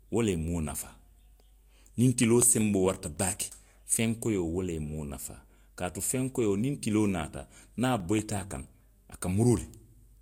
wo le ye moo nafaa. Niŋ tiloo senboo warata baake, feŋ koyoo wo le ye moo nafaa. Kaatu feŋ koyoo, niŋ tiloo naata. niŋ a boyita a kaŋ. a ka muruu le.